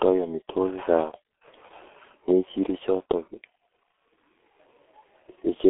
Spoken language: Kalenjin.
amitwagik ab ngejirek choton